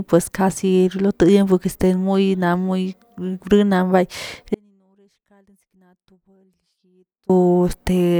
pues kasi rotloden este na muy na muy bru naway tu este